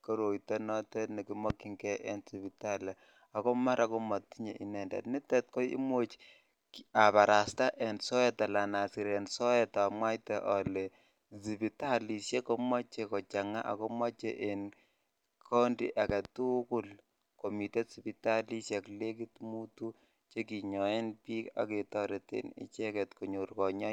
konget chito ak komee ako yachee kebarsta eng soet ak alee yachee kochanga sipitalisheek ak koyachee konyor kanyaiseii